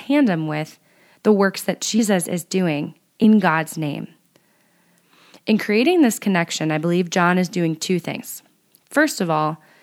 tandem with the works that Jesus is doing in God's name. In creating this connection, I believe John is doing two things. First of all,